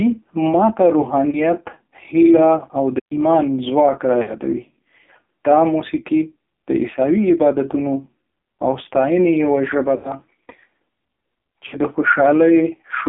ما ته روحانیت، هیله، او ایمان ځواک رايادوي. دا موسیقي د عیسوي عباداتو او ستاینې یوه ژبه چې د خوشحالۍ،